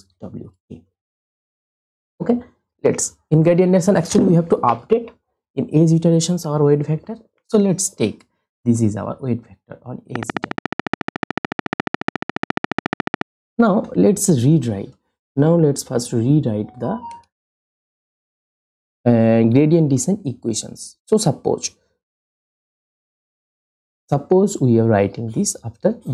wk okay let's in gradient descent actually we have to update in age iterations our weight vector so let's take this is our weight vector on age iteration now let's rewrite now let's first rewrite the uh, gradient descent equations so suppose suppose we are writing this after